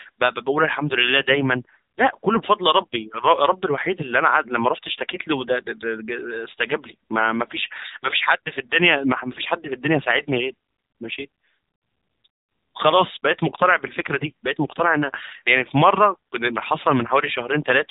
ب- ب- بقول الحمد لله دايما لا كله بفضل ربي الر- ربي الوحيد اللي انا عاد لما رحت اشتكيت له ده ده- ده- استجاب لي ما ما فيش ما فيش حد في الدنيا ما ما فيش حد في الدنيا ساعدني غير ماشي خلاص بقيت مقتنع بالفكره دي بقيت مقتنع ان يعني في مره كنت حصل من حوالي شهرين ثلاثه